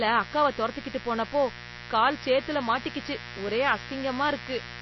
அக்காவ துரத்திகிட்டு போனப்போ கால் சேர்த்துல மாட்டிக்கிச்சு, ஒரே அசிங்கமா இருக்கு.